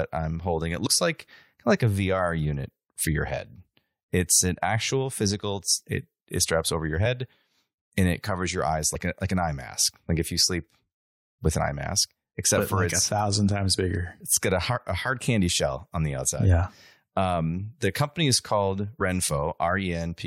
I'm holding. It looks like like a VR unit for your head. It's an actual physical. it it straps over your head, and it covers your eyes like a, like an eye mask. Like if you sleep with an eye mask, except but for like it's a thousand times bigger. It's got a hard, a hard candy shell on the outside. Yeah. Um, the company is called Renpho, R E N P